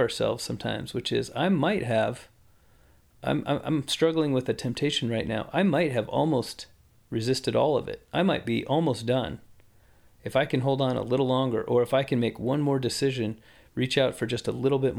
ourselves sometimes, which is I might have I'm, I'm struggling with a temptation right now. I might have almost resisted all of it. I might be almost done. If I can hold on a little longer, or if I can make one more decision, reach out for just a little bit